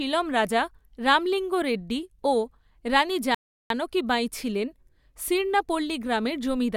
শিলম রাজা রামলিঙ্গ রেড্ডি ও রাণী জানকী বাঈ ছিলেন সির্ণাপল্লী গ্রামের জমিদার।